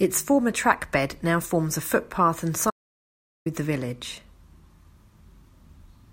Its former trackbed now forms a footpath and the village.